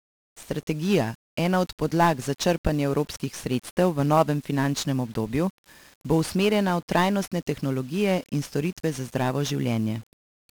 Strategija, ena od podlag za črpanje evropskih sredstev v novem finančnem obdobju, bo usmerjena v trajnostne tehnologije in storitve za zdravo življenje.